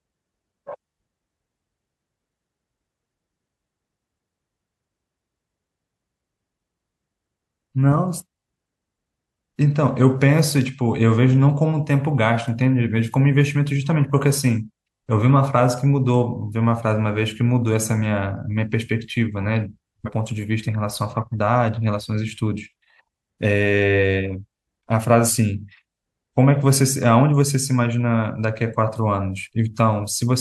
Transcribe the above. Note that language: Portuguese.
Não, então, eu penso, tipo, eu vejo não como um tempo gasto, entende? Eu vejo como investimento justamente, porque assim, eu vi uma frase que mudou, vi uma frase uma vez que mudou essa minha, minha perspectiva, né? Meu ponto de vista em relação à faculdade, em relação aos estudos. É, a frase assim, como é que você, se- aonde você se imagina daqui a quatro anos? Então, se você